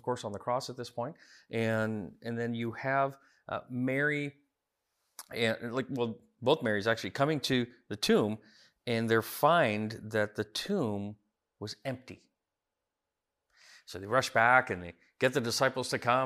course, on the cross at this point, and and then you have uh, Mary, and like well, both Marys actually coming to the tomb, and they find that the tomb was empty. So they rush back and they get the disciples to come,